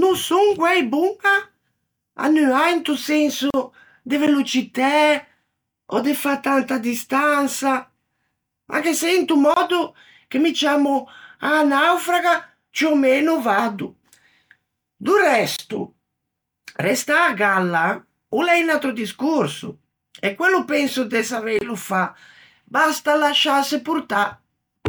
no sò guæi boña à nuâ into senso de velocitæ ò de fâ tanta distansa, anche se into mòddo che mi ciammo a-a naufraga ciù ò meno vaddo; do resto, restâ à galla o l'é un atro discorso, e quello penso de saveilo fâ, basta lasciâse portâ.